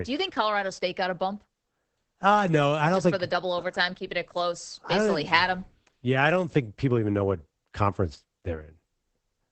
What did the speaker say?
Do you think Colorado State got a bump? Uh no, I don't Just think for the double overtime, keeping it close, basically had them. Yeah, I don't think people even know what conference they're in.